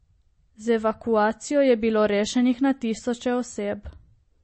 Z evakuacijo je bilo rešenih na tisoče oseb.